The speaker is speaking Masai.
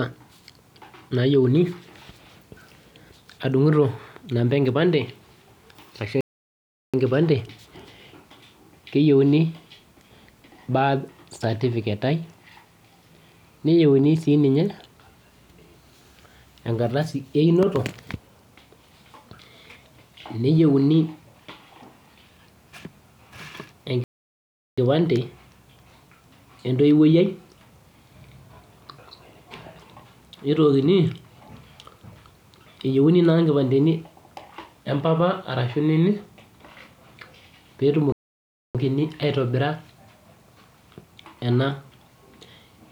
nayieuni, adung'ito inamba enkipande, ashu enkipande, keyieuni birth certificate ai, neyieuni si ninye, enkardasi einoto, neyieuni enkipande entoiwuoi ai, nitokini, eyieuni naa nkipandeni empapa arashu nini, petumokini aitobira ena